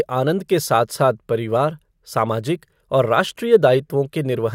आनंद के साथ साथ परिवार, सामाजिक और राष्ट्रीय दायित्वों के निर्वहन